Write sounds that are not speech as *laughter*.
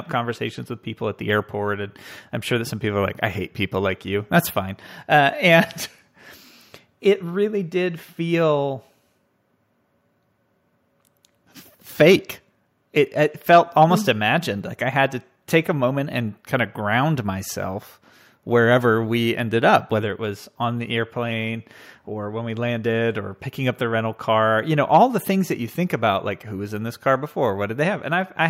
up conversations with people at the airport. And I'm sure that some people are like, I hate people like you. That's fine. Uh, *laughs* and it really did feel fake. It, it felt almost hmm. imagined. Like I had to take a moment and kind of ground myself wherever we ended up, whether it was on the airplane or when we landed or picking up the rental car, you know, all the things that you think about, like who was in this car before, what did they have? And I've, I